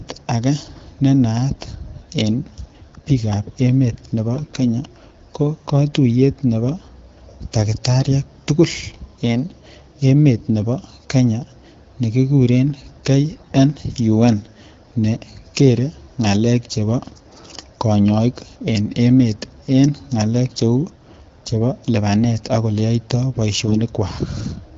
age ne naat en bikab emet nebo Kenya ko kotuyet nebo takitariek tukuk en emet nebo Kenya nekikure KNUN ne kere ngalek chebo konyoik en emet en ngelek cheu lipanet ak oleyoito boishoni kwak.